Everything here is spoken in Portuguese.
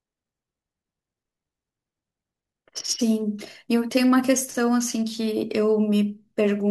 Sim, e eu tenho uma questão assim que eu me pergunto